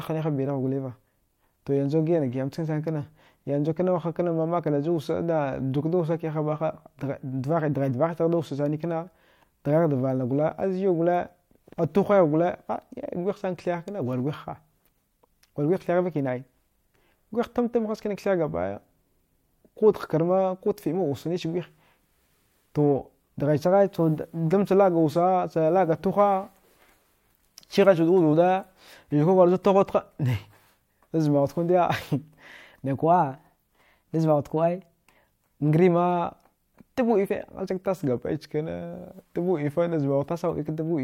hari hina brava, to yanxu nja gida na wude nckema, yanzu kana ma'a ka wasa juka wasa keha? We gha dghe digha dhafici da wusa sana kana, dighe da vlana, ize yuwe gwal a tughe, twihi na kthuha gwre twiha a hul ka thidiyava kena, gwihi tam tam kthaha gaba daya ku hakar ku tdi wussani ci gwihi. To dighe ci kha dile ci laba ga wussa cilaba tugha ciha wude wude yuwe ju tuha zo wude kena, da zamaha wude kube, naya kube da zamaha wude a kube gra ma tka dwite ista ka tassa gaba daya nacine, dubu dwife sata ka tassa, da zamahaha dubu dwife